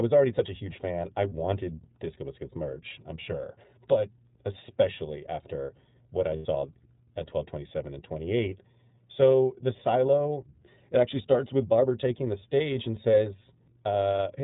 was already such a huge fan. I wanted Disco Biscuits merch, I'm sure, but especially after what I saw at 12:27 and 28. So the silo, it actually starts with Barber taking the stage and says, uh,